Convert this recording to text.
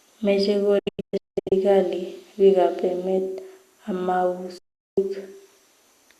Meche koribe serikali bikap emet amauus biik